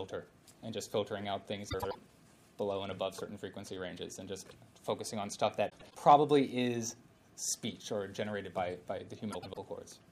filter and just filtering out things that are below and above certain frequency ranges and just focusing on stuff that probably is speech or generated by, by the human vocal cords.